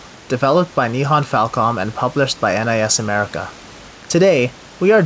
developed by Nihon Falcom and published by NIS America. Today, we are